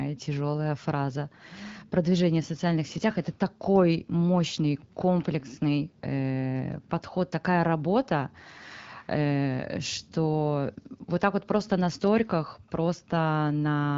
тяжелая фраза. Продвижение в социальных сетях это такой мощный, комплексный э, подход, такая работа, э, что вот так вот просто на сториках, просто на,